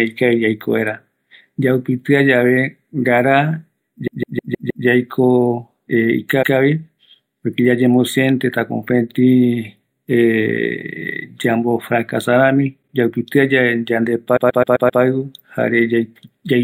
ikavi yaiko vaera, yaupitiayave ngara yaiko ikavi, porque ñañemo sientetako mopeti yambo frakasa rami, yaupitiayave yande paiu jare